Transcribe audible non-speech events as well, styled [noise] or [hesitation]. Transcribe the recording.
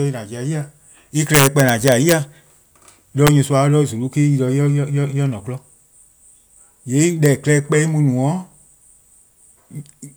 :an pobo-a ya en klehkpeh :an pobo-a ya 'de nyorsoa 'de :zulu-' 'de en 'yi-dih [hesitation] 'de en no 'kmo. :yee' deh+-a klehkpeh en mu-a no [hesitation]